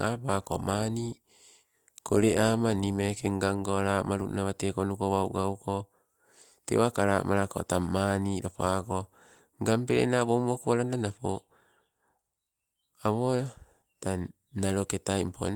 apako mani kole ama, nimeke ngango lamalunna watekonuko wau gauko tewa kalumaleko tang mani lopako, nga pelenna woku woku alanda napo awo tang awo nalo ketaimpo.